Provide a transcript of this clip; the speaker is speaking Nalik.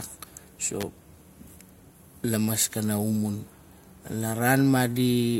lamaskana umun. La raan maadi